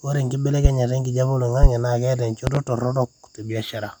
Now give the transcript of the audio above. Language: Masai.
ore enkibelekenyata enkijape oloingangi naa keeta enchoto toronok tebiashara